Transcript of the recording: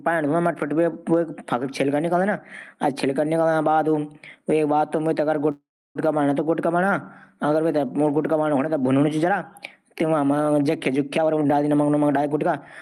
बाद। फिर प्याज टमाटर मर्च मसालों मा पकै द्या ।फिर कुछ देर दाल उबल द्यां बस बण ग्याई मसूर की